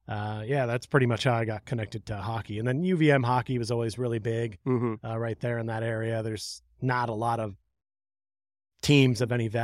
Uh, yeah, that's pretty much how I got connected to hockey. And then UVM hockey was always really big mm-hmm. uh, right there in that area. There's not a lot of teams of any